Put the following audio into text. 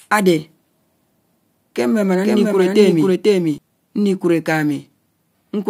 Ade ke mme mana ñwud ette ami, ñkikud eka ami, nkud